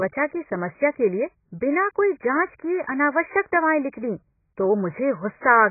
त्वचा की समस्या के लिए बिना कोई जांच किए अनावश्यक दवाएँ लिख दीं तो मुझे गुस्सा आ